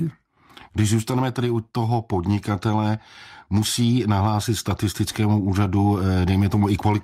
Když zůstaneme tedy u toho podnikatele, musí nahlásit statistickému úřadu, eh, dejme tomu, i kolik